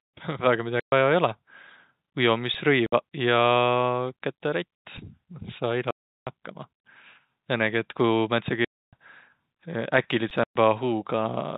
väega midägi vaia ei olõq. Ujomisrõivaq ja käterätt, saa ilosahe nakkama. Õnnõgi, et ku määndsegihe äkilidsembä huuga